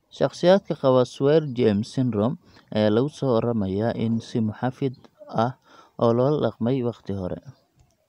Shakhsiyaadka qaba Swyer James syndrome ayaa lagu soo waramayaa in si muxaafid ah loola dhaqmay waqti hore.